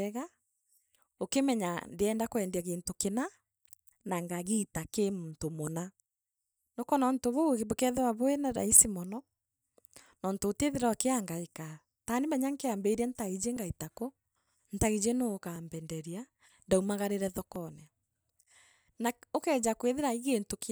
ukimenyaa ndienda kwenda ginyu kina na ngagita kii muntu muna nukwona untu bau buke bekeethira bwina rahisi mono nontu utiithira ukiangaika tani menya nkianjiria ntaiji ngaita kuu ntaiji nuu ugampenderia ndaumagarire thokone. Na ukenja kwithire ii gitu